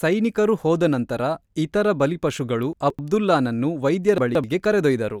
ಸೈನಿಕರು ಹೋದ ನಂತರ, ಇತರ ಬಲಿಪಶುಗಳು ಅಬ್ದುಲ್ಲಾನನ್ನು ವೈದ್ಯರ ಬಳಿಗೆ ಕರೆದೊಯ್ದರು.